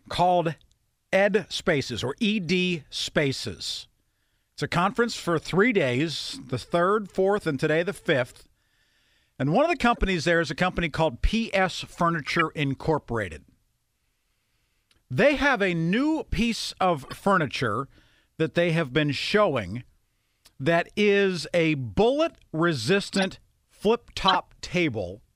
called Ed Spaces or ED Spaces. It's a conference for three days the 3rd, 4th, and today the 5th. And one of the companies there is a company called PS Furniture Incorporated. They have a new piece of furniture that they have been showing that is a bullet resistant flip top table